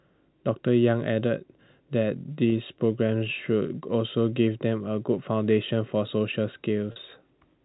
doctor yang added that these programmes should also give them A good foundation for social skills